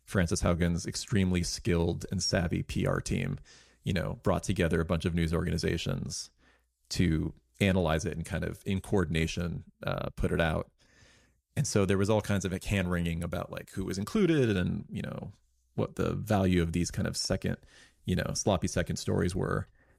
Frances Haugen's extremely skilled and savvy PR team you know, brought together a bunch of news organizations to analyze it and kind of in coordination uh, put it out. And so there was all kinds of like hand wringing about like who was included and you know what the value of these kind of second, you know, sloppy second stories were.